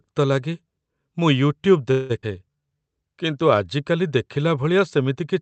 ବିରକ୍ତ ଲାଗେ, ମୁଁ ୟୁଟ୍ୟୁବ୍ ଦେଖେ । କିନ୍ତୁ ଆଜିକାଲି ଦେଖିଲା ଭଳିଆ ସେମିତି